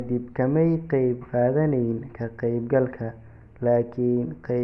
dib, kamay qayb qaadanayn ka qaybgalka, laakiin ka